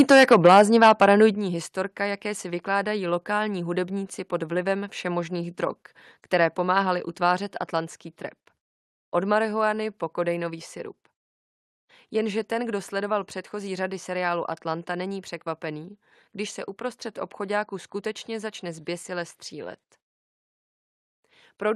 to jako bláznivá paranoidní historka, jaké si vykládají lokální hudebníci pod vlivem všemožných drog, které pomáhaly utvářet atlantský trep. Od marihuany po kodejnový syrup. Jenže ten, kdo sledoval předchozí řady seriálu Atlanta, není překvapený, když se uprostřed obchodáku skutečně začne zběsile střílet.